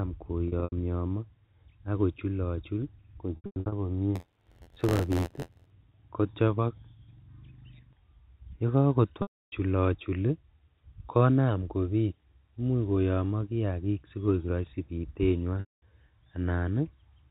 koyomyomo ok kochulochul kochulok komie sikobit ii kochobok, yekokotwo kochulochuli konam kobit imuch koyomo kiakik sikoi roisi bitenywan anan